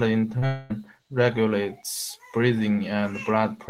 in turn, regulates breathing and blood